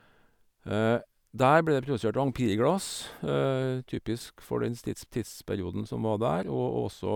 Der ble det produsert empire-glass, typisk for den stids tidsperioden som var der, og også